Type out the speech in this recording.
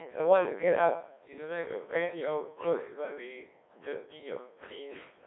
so once you get out you don't know if your pants your clothes is going to be dirty or clean